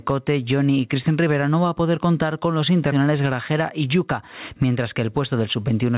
Cote, Johnny y Cristian Rivera, no va a poder contar con los internales Grajera y Yuca, mientras que el puesto del sub-21